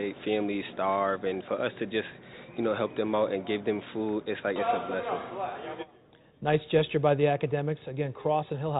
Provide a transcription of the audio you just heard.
they families starve, and for us to just you know help them out and give them food, it's like it's a blessing. Nice gesture by the academics again. Cross and Hillhouse,